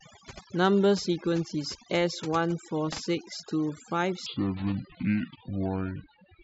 Number Sequence is S one four six two five seven eight Y